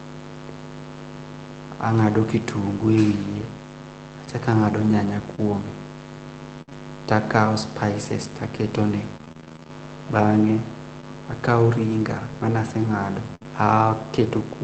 angado kitungu e wiye achakangado kitungu e wiye ta nga'do nyanya kwome takao spices taketone bang'e akao ring'a manase ng'ado a o keto